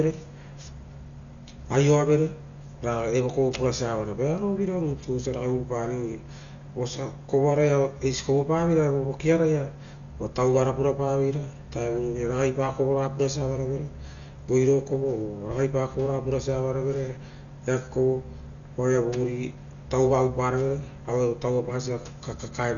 ioavera u evo kovo purasia avaravere veao vira rutu osia ragai uvuparivoi osia kovoara iava eisi kovopaveira vokiaraia oo tauvora purapavera ovutarovaia ragai pa kovoraga purasia avaravere voiro kovo oo ragai pa kovora purasia avaravere eake kovo oaia tauvao opavere kaekaevure